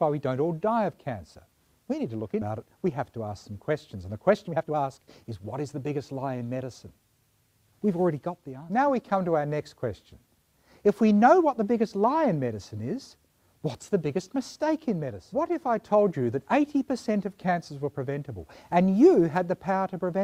why we don't all die of cancer. We need to look into about it, we have to ask some questions. And the question we have to ask is what is the biggest lie in medicine? We've already got the answer. Now we come to our next question. If we know what the biggest lie in medicine is, What's the biggest mistake in medicine? What if I told you that 80% of cancers were preventable and you had the power to prevent